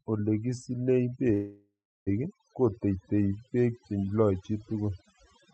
olekisilei peek kotetei peek che loe chi tukul